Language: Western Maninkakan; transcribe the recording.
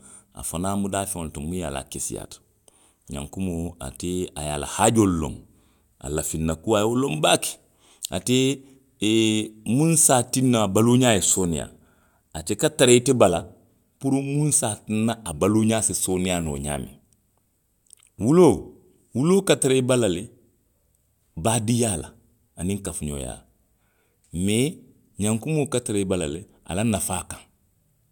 a fanaŋ mu daafeŋo le ti muŋ ye a loŋ ko a keseyaata. ňankumoo, ate, a ye a la haajoo le loŋ, a lafinna kuo, a ye wo loŋ baake. Ate, munnu se a tinna a baluuňaa ye soneyaa. ate ka tara ite bala puru muŋ se a tinna a baluuňaa se soneyaa noo ňaamiŋ. Wuloo. wuloo ka tara i bala le, baadinyaa la, aniŋ kafuňooyaa, mee ňankumoo ka tara i bala le, a la nafaa kaŋ.